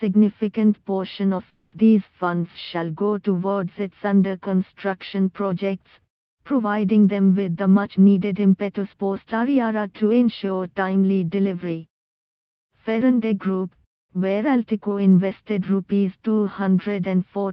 significant portion of these funds shall go towards its under construction projects, providing them with the much needed impetus post RERA to ensure timely delivery. Pharande Group, where Altico invested Rs 240